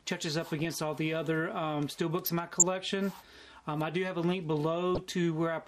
touches up against all the other um, steelbooks in my collection. Um, I do have a link below to where I